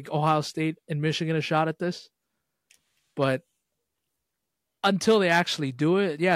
Ohio State and Michigan a shot at this. But until they actually do it, yeah,